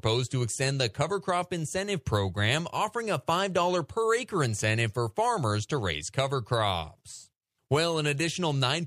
proposed to extend the cover crop incentive program, offering a $5 per acre incentive for farmers to raise cover crops. Well, an additional